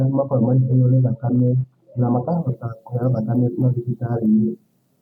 makoragũo manyihiĩrũo nĩ thakame na makahota kũheo thakame mathibitarĩinĩ